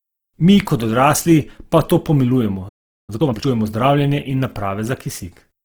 Mi, kot odrasli, pa to pomilujemo, zato vam plačujemo zdravljenje in naprave za kisik.